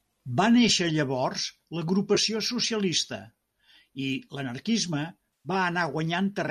Va néixer llavors l'Agrupació Socialista i l'anarquisme va anar guanyant